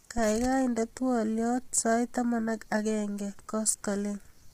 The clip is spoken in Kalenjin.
gaigai inde twolyot sait taman ak aenge koskolen